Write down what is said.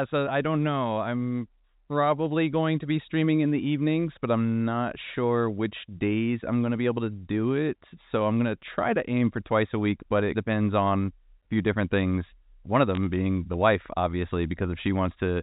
so I don't know. I'm probably going to be streaming in the evenings, but I'm not sure which days I'm going to be able to do it. So I'm going to try to aim for twice a week, but it depends on a few different things. One of them being the wife, obviously, because if she wants to